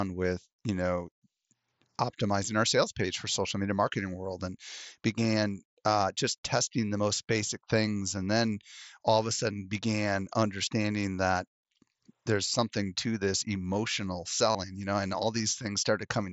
with, you know, optimizing our sales page for social media marketing world and began uh, just testing the most basic things and then all of a sudden began understanding that there's something to this emotional selling you know and all these things started coming